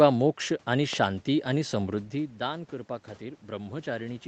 वा मोक्ष आनी शांती आनी समृध्दी दान करपाखातीर ब्रह्मचारिणीची